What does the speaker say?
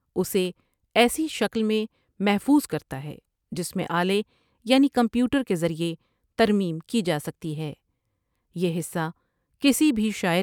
اُسے ایسی شکل میں محفوظ کرتا ہے جس میں آلے یعنی کمپیوٹر کے ذریعے ترمیم کی جاسکتی ہے ٬٬یہ حصہ کسی بھی شاعر